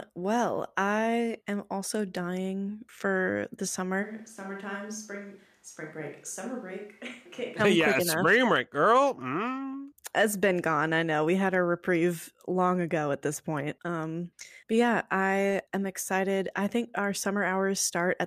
well, I am also dying for the summer, summertime, spring spring break, summer break. Can't come yeah, quick enough. spring break, girl. Mm has been gone. I know we had our reprieve long ago at this point. Um, but yeah, I am excited. I think our summer hours start at